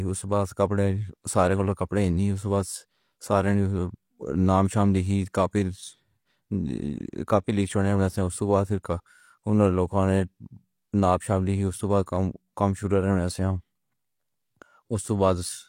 بس کپڑے، سارے کپڑے نہیں۔ اوس واسطے سارے نام شام لکھی، کافی ساری کاپی لکھی ہوݨ سے۔ اوس دے بعد پھر انہاں نے لکھا ہے نام شام لکھی۔ اوس دے بعد کم کم شروع کیتے ہن، تے اوس دے بعد